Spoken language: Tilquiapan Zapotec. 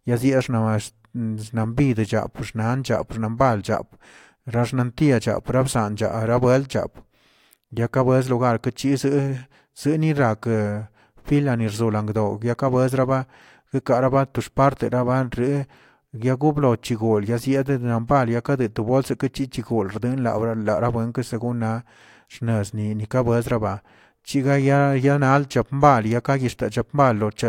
yazii esnax xnan bide chaa xnan chap xnan alchap naꞌ xnandie paran azap arabuelcha yaka bues lugarke yize senirakə filari nasdon randok wesraba yikaraba to xpat raban ree yagoo bgol zidoo paliaka de to bod kechichigon xden laora lara buenke segonna xnezni ni kabuen chigana cheyalga chapma chiyaka axta chibmal